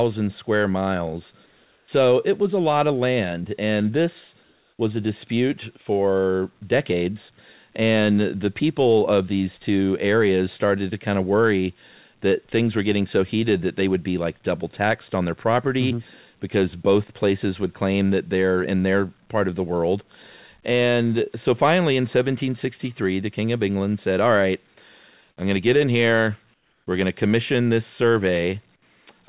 square miles. So it was a lot of land. And this was a dispute for decades. And the people of these two areas started to kind of worry that things were getting so heated that they would be like double taxed on their property mm-hmm. because both places would claim that they're in their part of the world. And so finally in 1763, the King of England said, All right, I'm going to get in here. We're going to commission this survey.